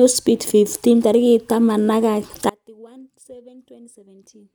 Newsbeat 1500